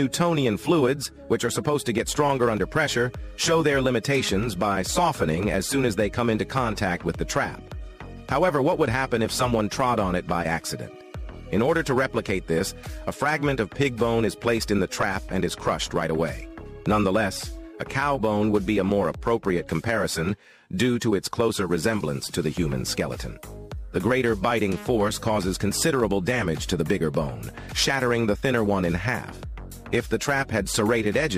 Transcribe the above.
Non-Newtonian fluids, which are supposed to get stronger under pressure, show their limitations by softening as soon as they come into contact with the trap. However, what would happen if someone trod on it by accident? In order to replicate this, a fragment of pig bone is placed in the trap and is crushed right away. Nonetheless, a cow bone would be a more appropriate comparison due to its closer resemblance to the human skeleton. The greater biting force causes considerable damage to the bigger bone, shattering the thinner one in half. If the trap had serrated